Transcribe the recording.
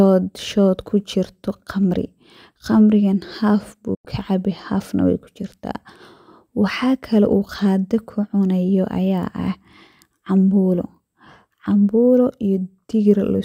shod kujirto qamri, qamrigan haf ayu kacabe haf neh wey kujirta. Waxaa kale oo qado uu kucunaya aya ah cambulo, cambulo iyo digir